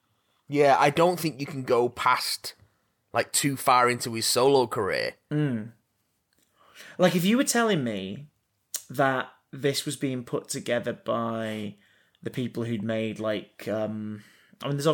Yeah, I don't think you can go past like too far into his solo career. Mm. Like if you were telling me that this was being put together by the people who'd made like um, I mean, there's